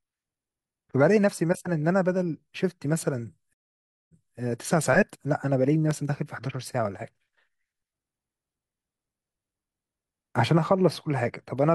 فبلاقي نفسي مثلا ان انا بدل شفتي مثلا آه، تسع ساعات لا انا بلاقي نفسي مثلا داخل في 11 ساعه ولا حاجه عشان اخلص كل حاجه طب انا